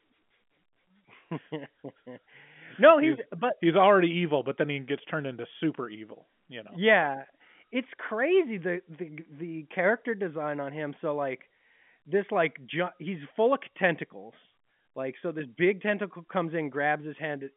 no, he's, he's, but he's already evil, but then he gets turned into super evil, you know. Yeah. It's crazy the the the character design on him. So like this like ju- he's full of tentacles. Like so this big tentacle comes in, grabs his hand